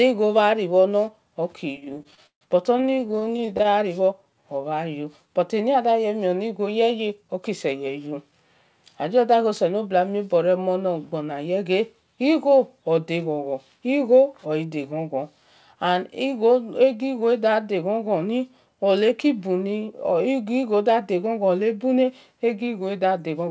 iro bha ribhor nor oki yu but oni gho ni da ribhor obha yu but eni ada ye-ye mie ni gho seye ye oki seye yu oleze wel da ke re ghe oselo bue omhe bore mue na gbona ye gbe ode-ghon-gho igho ede ghon-ghon and egi gho da de ghon ghon ni ole ki bu li ole bule egi gho da de ghon